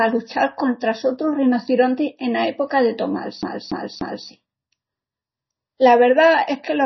pa luchal contra sotrus rinocerontis ena epoca de tomal-si. La verdá es que los